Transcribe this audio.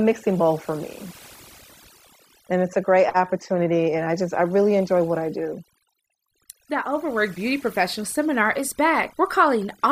mixing bowl for me. And it's a great opportunity. And I just, I really enjoy what I do. The Overworked Beauty Professional Seminar is back. We're calling